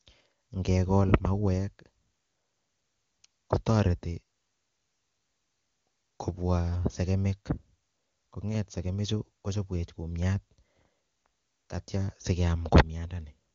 ngekol mauek kotoreti kobwa segemik konget segemichu kochobwech kumiat taitya sikeam kumiandani.